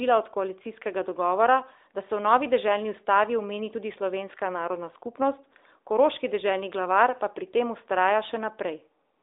od koalicijskega dogovora, da se v novi deželni ustavi omeni tudi slovenska narodna skupnost, koroški deželni glavar pa pri tem vztraja še naprej.